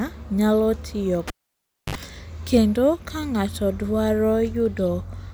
nyalo tiyo Kendo ka ng'ato dwaro yudo